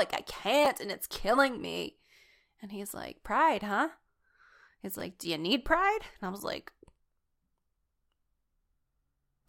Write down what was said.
like I can't and it's killing me. And he's like, Pride, huh? He's like, Do you need pride? And I was like,